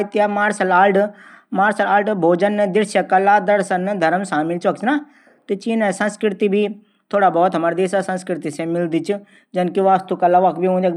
तमकू कि वीं जगह जैन मसूरी घूमणू कुने